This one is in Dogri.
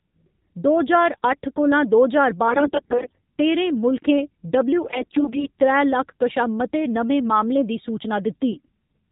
दो ज्हार अट्ठ कोला दो ज्हार बारां तक्कर, तेह्‌रें मुल्खें डबल्यू.एच्च.ओ. गी त्रै लक्ख कशा मते नमें मामलें दी सूचना दित्ती।